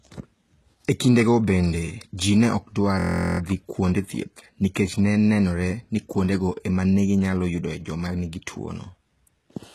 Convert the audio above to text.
E kindego bende, ji ne ok dwar dhi kuonde thieth nikech ne nenore ni kuondego ema ne ginyalo yudoe joma nigi tuwono".